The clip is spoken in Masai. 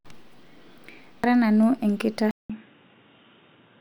kara nanu enkitarri